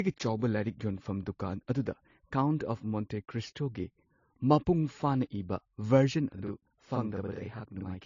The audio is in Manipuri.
ꯆꯥꯎꯕ ꯂꯥꯏꯔꯤꯛ ꯌꯣꯟꯐꯝ ꯗꯨꯀꯥꯟ ꯑꯗꯨꯗ "ꯀꯥꯎꯟꯠ ꯑꯣꯐ ꯃꯣꯟꯇꯤ ꯀ꯭ꯔꯤꯁꯇꯣ"ꯒꯤ ꯃꯄꯨꯡ ꯐꯥꯅ ꯏꯕ ꯚꯔꯖꯟ ꯑꯗꯨ ꯐꯪꯗꯕꯗ ꯑꯩꯍꯥꯛ ꯅꯨꯡꯉꯥꯏꯈꯤꯗꯦ